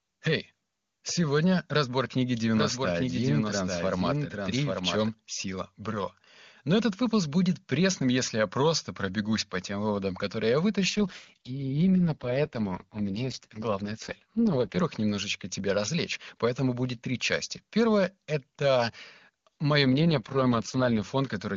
Эй, сегодня разбор книги 91 «Трансформатор 3. В чем сила, бро?». Но этот выпуск будет пресным, если я просто пробегусь по тем выводам, которые я вытащил, и именно поэтому у меня есть главная цель. Ну, во-первых, немножечко тебя развлечь, поэтому будет три части. Первое — это мое мнение про эмоциональный фон, который